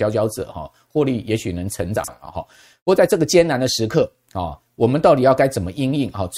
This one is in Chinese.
佼佼者哈，获利也许能成长了哈。不过在这个艰难的时刻啊，我们到底要该怎么应应啊？最